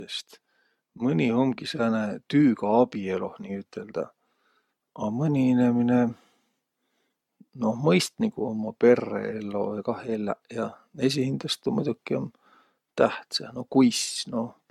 Mõni umgi sääne tüüga abieloh niiüteldäq, a mõni inemine, noh, mõist nigu umma perreello kah elläq ja. Esiqhindäst tuu muidoki um tähtsä. No kuis? Noh,